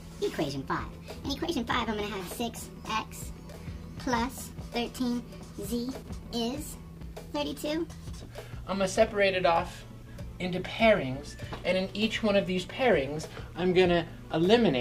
equation 5. In equation 5, I'm going to have 6x plus 13z is 32. I'm going to separate it off into pairings, and in each one of these pairings, I'm going to eliminate